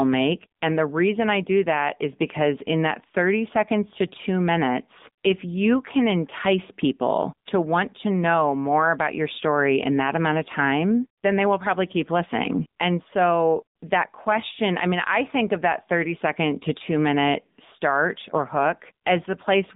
make. And the reason I do that is because in that 30 seconds to two minutes, if you can entice people to want to know more about your story in that amount of time, then they will probably keep listening. And so that question, I mean, I think of that 30 second to two minute start or hook as the place